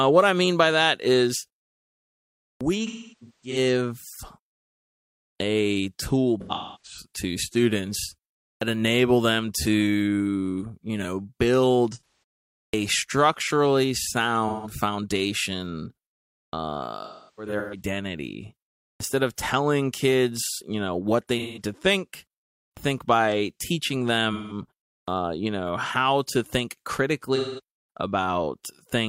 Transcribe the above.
Uh, what I mean by that is we can give a toolbox to students that enable them to, you know, build a structurally sound foundation uh, for their identity instead of telling kids, you know, what they to think, think by teaching them, uh, you know, how to think critically about things